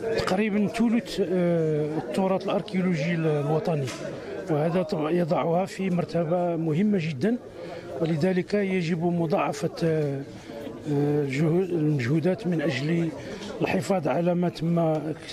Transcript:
تقريبا ثلث التراث الاركيولوجي الوطني وهذا يضعها في مرتبة مهمة جدا ولذلك يجب مضاعفة آه، آه، المجهودات من أجل الحفاظ على ما تم